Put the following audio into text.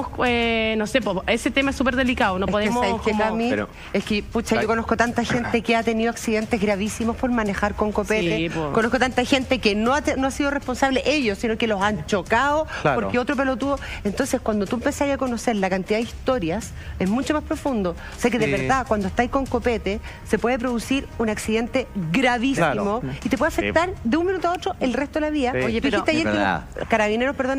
eh, no sé, ese tema es súper delicado, no podemos... es que es que, pucha, yo conozco tanta gente que ha tenido accidentes gravísimos por manejar con copete. Conozco tanta gente que no ha, no ha sido responsable ellos, sino que los han chocado porque otro pelotudo... Entonces, cuando tú empezás a conocer la cantidad de historias, es mucho más profundo. O sea que, de verdad, cuando estáis con copete, se puede producir un accidente gravísimo y te puede afectar de un minuto a otro el resto de la vida. Oye, pero... Dijiste ayer que los carabineros, perdón,